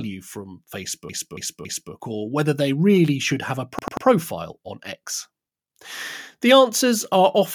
value from Facebook or whether they really should have a profile on X. The answers are often